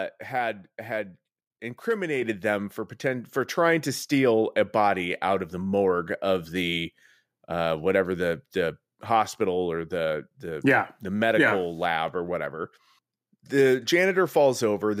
had had incriminated them for pretend for trying to steal a body out of the morgue of the uh, whatever the the hospital or the the yeah. the medical yeah. lab or whatever. The janitor falls over.